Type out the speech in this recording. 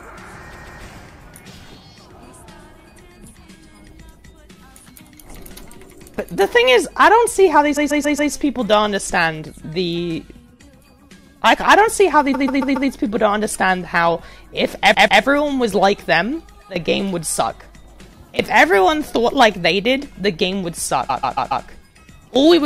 the thing is, I don't see how these people don't understand the... Like, I don't see how these people don't understand how if everyone was like them, the game would suck. If everyone thought like they did, the game would suck. All we